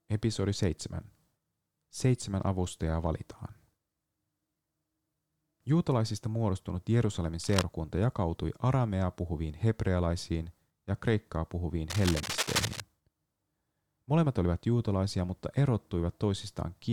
Episodi 7. Seitsemän avustajaa valitaan. Juutalaisista muodostunut Jerusalemin seurakunta jakautui arameaa puhuviin hebrealaisiin ja kreikkaa puhuviin hellenisteihin. Molemmat olivat juutalaisia, mutta erottuivat toisistaan